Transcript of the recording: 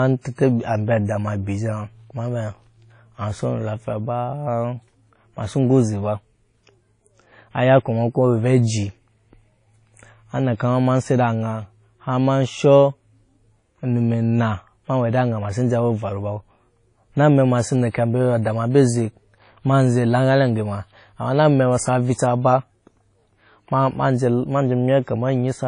tete ambe ada ema ebirija mavɛ ema si we lafiya ba masi engo eze ba a ya kama owe ovɛ eji har ma shoo onum enna ema owe ede aŋa ema sin je awa evaru ba na amɛk ma sin neke ambe ada ma embe zek ema zek enlaŋ alɛ eŋge ma amma na amɛk sa rica aba enje mwɛt kama onyi sa